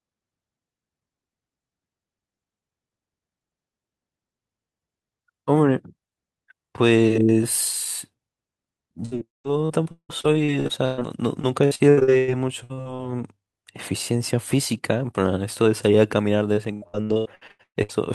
Hombre, pues... Yo, yo tampoco soy, o sea, no- no- nunca he sido de mucho eficiencia física, en plan, esto de salir a caminar de vez en cuando, eso, o